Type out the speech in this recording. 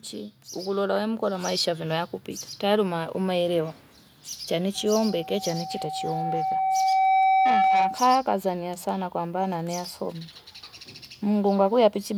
inchi, ukuloloe mko la maisha vino ya kupita. Tari umaelewa. Janichi ombeke, janichi tachihombeka. Nyumkaka kaza niya sana kwa mbana niya somi. Mungu mbaku ya pichibari